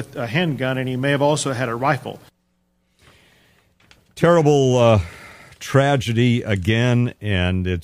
with a handgun, and he may have also had a rifle terrible uh, tragedy again, and